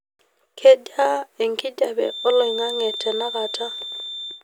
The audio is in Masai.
kejaa enkijape olaing; ang;e tenakata